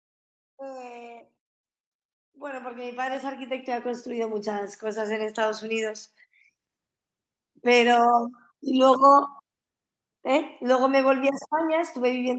Eh, bueno, porque mi padre es arquitecto y ha construido muchas cosas en Estados Unidos, pero y luego ¿eh? Luego me volví a España, estuve viviendo